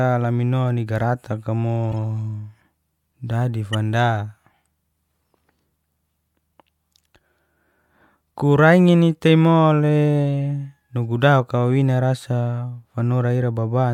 kaminoni garakata mo dadi fanda. mole nugu dauka wawinara sa fanora ira baban